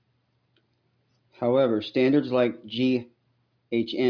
However, standards like G.hn